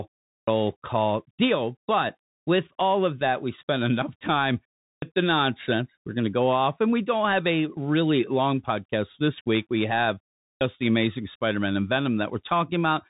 roll call deal. But with all of that, we spent enough time with the nonsense. We're going to go off, and we don't have a really long podcast this week. We have just the amazing Spider Man and Venom that we're talking about,